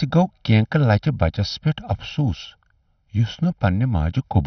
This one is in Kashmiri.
گوٚو کرینکہٕ لچۍ بچس پیٹھ افسوس یٗس نہٕ پننِہ ماجہ